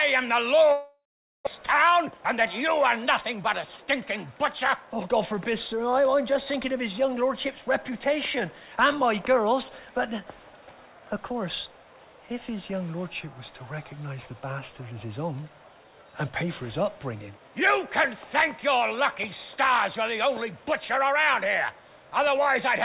am the lord this town and that you are nothing but a stinking butcher? Oh, God forbid, sir. I, am just thinking of his young lordship's reputation and my girl's. But, of course, if his young lordship was to recognize the bastard as his own and pay for his upbringing. You can thank your lucky stars you're the only butcher around here. Otherwise, I'd